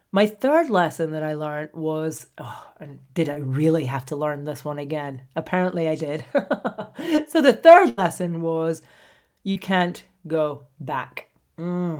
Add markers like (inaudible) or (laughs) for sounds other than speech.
My third lesson that I learned was, oh, and did I really have to learn this one again? Apparently I did. (laughs) so the third lesson was, you can't go back. Mm.